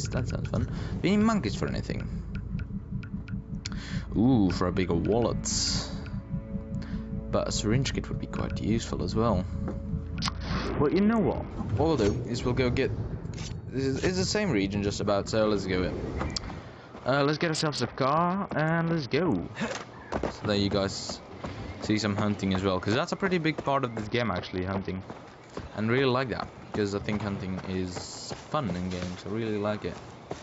That sounds fun. We need monkeys for anything? Ooh, for a bigger wallet. But a syringe kit would be quite useful as well. Well, you know what? What we'll do is we'll go get... it's the same region just about, so let's go in. Uh, let's get ourselves a car, and let's go. So there you guys see some hunting as well, because that's a pretty big part of this game, actually, hunting. And really like that, because I think hunting is fun in games, I really like it.